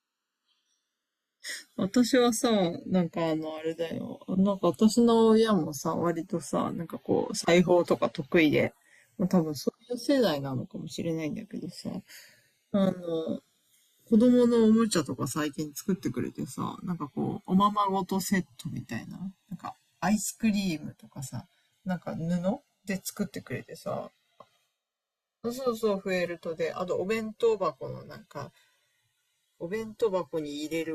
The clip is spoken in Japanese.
私はさ、なんかあの、あれだよ。なんか私の親もさ、割とさ、なんかこう、裁縫とか得意で、まあ、多分そういう世代なのかもしれないんだけどさ、あの、子供のおもちゃとか最近作ってくれてさ、なんかこう、おままごとセットみたいな、なんかアイスクリームとかさ、なんか布で作ってくれてさ、そうそう、フェルトで、あとお弁当箱のなんか、お弁当箱に入れる